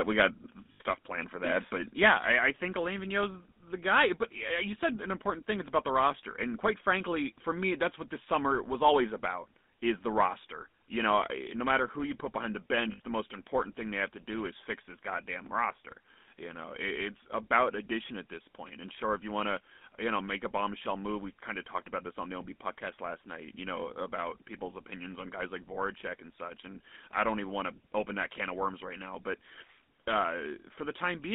we got stuff planned for that. But yeah, I, I think Alain Vigneault's the guy. But uh, you said an important thing. It's about the roster, and quite frankly, for me, that's what this summer was always about: is the roster you know, no matter who you put behind the bench, the most important thing they have to do is fix this goddamn roster. You know, it's about addition at this point. And sure, if you want to, you know, make a bombshell move, we kind of talked about this on the OB podcast last night, you know, about people's opinions on guys like Voracek and such. And I don't even want to open that can of worms right now, but uh, for the time